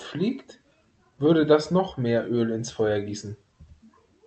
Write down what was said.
auffliegt, würde das noch mehr Öl ins Feuer gießen.